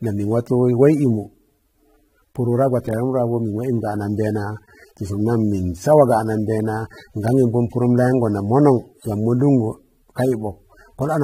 nam mịn watọ waị ịmụ pụrụ rapga tẹrẹm rabụ mịn wwaị ịmụ ga anambẹẹna tị sụm nam, mịn saa wa a anambẹẹna ngam yịmbụn pụrụm layịngọn na mọnọn yamb mọndọngụ ga yịbọk kọl ana